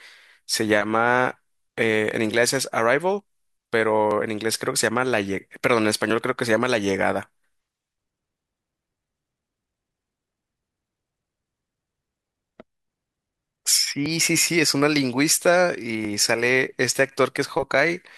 Se llama, eh, en inglés es Arrival, pero en inglés creo que se llama La Llegada, perdón, en español creo que se llama La Llegada. Sí, sí, sí, es una lingüista y sale este actor que es Hawkeye.